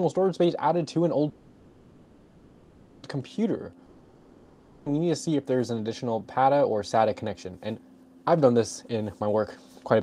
storage space added to an old computer. we need to see if there's an additional PATA or SATA connection, and I've done this in my work quite a